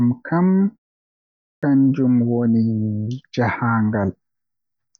am kam